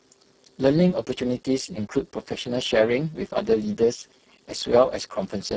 learning opportunities include professional sharing with other leaders as well as conferences